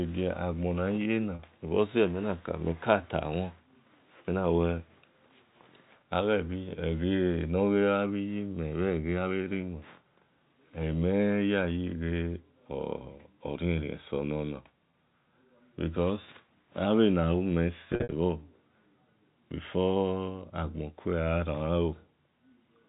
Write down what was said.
agbonaghiyena menkatawan eghenor gha bhiyimen bhabhe rimen ohemen yayighe orien rien sonona because abhe nahumen sebhor before mekue gharao